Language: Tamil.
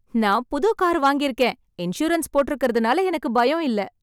நான் புது கார் வங்கியிருகேன் இன்சூரன்ஸ் போட்ருக்கறதுனால எனக்கு பயம் இல்ல